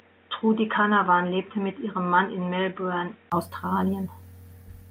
Trudi Canavan lebt mit ihrem Mann in Melbourne, Australien.